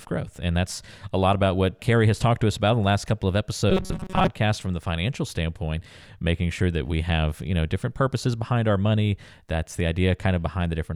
growth. And that's a lot about what Carrie has talked to us about in the last couple of episodes of the podcast from the financial standpoint, making sure that we have, you know, different purposes behind our money. That's the idea kind of behind the different